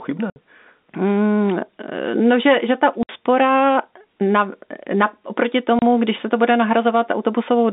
pochybné? Mm, eh, no, že, že ta úspora na, na, oproti tomu, když se to bude nahrazovat autobusovou